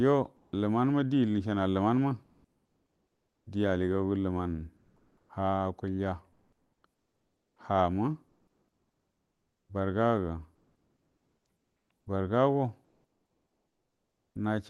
Yo lumnma dingə ishanuga lumanma di aligau gə lumanə ha akulya hama barga gə barəgago nasbarə